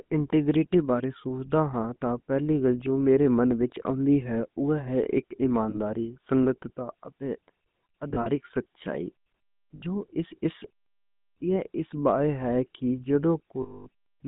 انٹیگریٹی بارے سوچدا ہاں تاں پہلی گل جو میرے من وِچ آندی اے۔ اوہ ہے اک ایمانداری، سنگتا تے ادھارک سچائی۔ اے اس بارے اے کہ جدوں کوئی